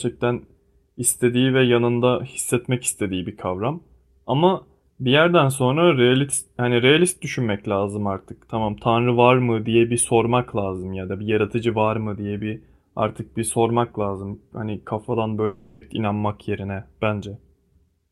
gerçekten istediği ve yanında hissetmek istediği bir kavram. Ama bir yerden sonra realist, hani realist düşünmek lazım artık. Tamam, Tanrı var mı diye bir sormak lazım ya da bir yaratıcı var mı diye bir artık bir sormak lazım. Hani kafadan böyle direkt inanmak yerine bence.